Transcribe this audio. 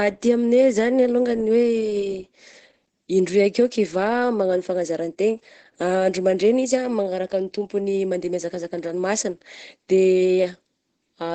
aty amigany zany alongany hoe in-droy akeo kivà magnano fanazaran-tegna, andro mandrainy izy ah mangaraka ny tompogny mandeha mihazakazaka an-dranomasina, de